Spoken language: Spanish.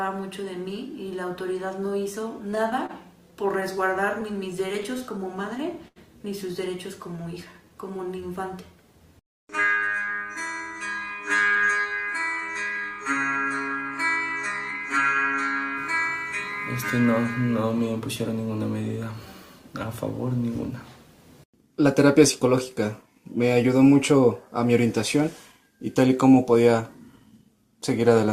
mucho de mí y la autoridad no hizo nada por resguardar ni mis derechos como madre, ni sus derechos como hija, como un infante. Este no, no me pusieron ninguna medida a favor, ninguna la terapia psicológica. Me ayudó mucho a mi orientación y tal y como podía seguir